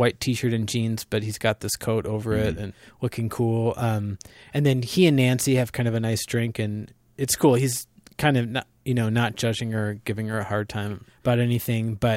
white t-shirt and jeans, but he's got this coat over mm-hmm. it and looking cool. Um, and then he and Nancy have kind of a nice drink, and it's cool. He's kind of not, you know, not judging her, giving her a hard time about anything. But